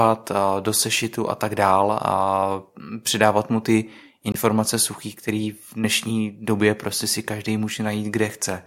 eh, do sešitu a tak dál a přidávat mu ty informace suchý, který v dnešní době prostě si každý může najít, kde chce